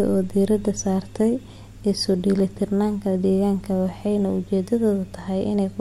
oo diiradda saaraya isu-dheellitirka deegaanka waxay ujeeddadoodu tahay inay ku